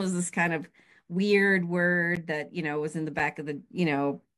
was this kind of weird word that, you know, was in the back of the, you know,